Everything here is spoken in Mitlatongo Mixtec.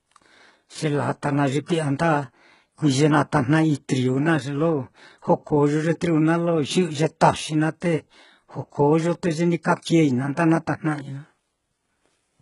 Ye latá naá ye kui'ya ndakui ye natajna'ai trigu naá ye lo jokoyo ye trigú naá lo yi'i ye taxi naá te jokoyo naá te ye ni ka keei naá nda natajnai naá.